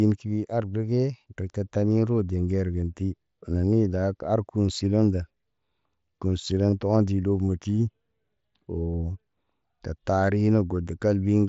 ki ardege rekep taɲi ro de ŋger gen ki, nani la arku. Gun silon nda, gun silan te ɔn di dog manti, oo ta tari ne god de kal bi